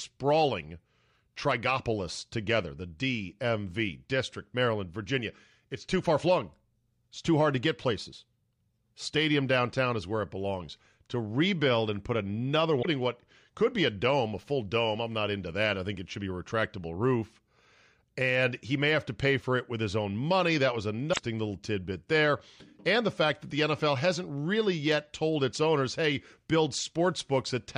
sprawling Trigopolis together, the DMV, District, Maryland, Virginia. It's too far flung. It's too hard to get places. Stadium downtown is where it belongs. To rebuild and put another including what could be a dome, a full dome. I'm not into that. I think it should be a retractable roof and he may have to pay for it with his own money. That was another interesting little tidbit there. And the fact that the NFL hasn't really yet told its owners, hey, build sports books